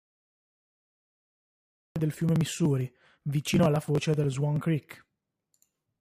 del fiume Missouri, vicino alla foce del Swan Creek.